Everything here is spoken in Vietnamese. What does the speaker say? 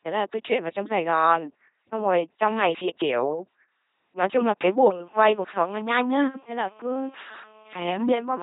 Thế là tôi chuyển vào trong Sài Gòn. Xong rồi trong này thì kiểu nói chung là cái guồng quay cuộc sống nó nhanh á thế là cứ sáng dậy mở